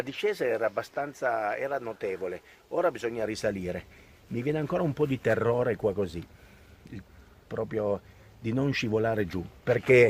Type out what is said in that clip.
discesa era abbastanza era notevole, ora bisogna risalire. Mi viene ancora un po' di terrore qua così, proprio di non scivolare giù, perché,